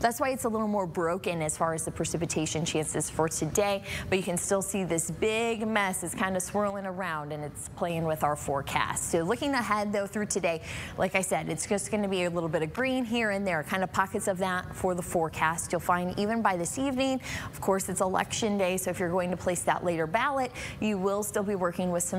that's why it's a little more broken as far as the precipitation chances for today. But you can still see this big mess is kind of swirling around, and it's playing with our forecast. So looking ahead, though, through today, like I said, it's just going to be a little bit of green here and there, kind of pockets of that for the forecast. You'll find even by this evening, of course, it's election day, so if you're going to place that later ballot, you will still be working with some